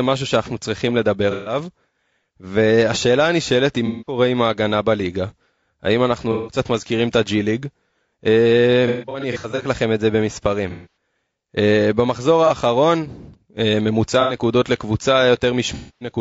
משהו שאנחנו צריכים לדבר והשאלה הנשאלת היא קורה עם ההגנה בליגה? האם אנחנו קצת מזכירים את הג'י ליג? אה, ובואו אני אחזק לכם את זה במספרים. במחזור האחרון, ממוצע הנקודות לקבוצה היה יותר מ-80 נקודות.